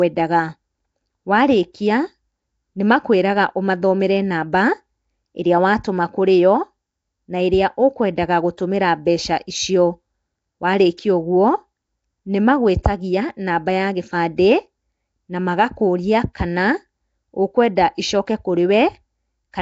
ũtekũendaga, warĩkia nĩ makwĩraga ũmathomere namba ĩrĩa watũma kũrĩ yo, na ĩrĩa ũkwendaga gũtũmĩra mbeca icio, warĩkia ũguo, ni magũĩtagia namba ya gĩbandĩ, na magakũria kama ũkwenda icoke kũrĩ we,